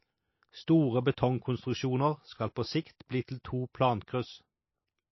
Store betongkonstruksjoner skal på sikt bli til to plankryss.